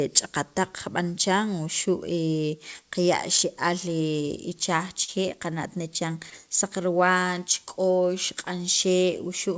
ch'aqataq qab'an chiran wuxu' qaya' xe'aal ichaj chixe' qana't ne chiran saqriwach, k'ox, q'an xe' wuxu'